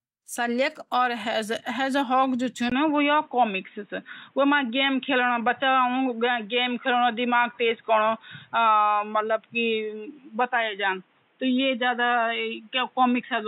हां, ताकत बढ़ोंन का खातिर कई चीजें छ। जन की दूध, दही, अंडा, अखरोट, मूँग दाल, हरी सब्जियां जन पालक, सरसों और मेथी ताकत देणी वाली हो दी छ। साथ ही शहद भी ऊर्जा का अच्छा स्रोत छ। इसके